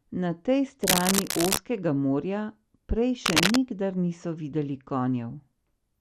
Na tej strani ozkega morja prej še nikdar niso videli konjev.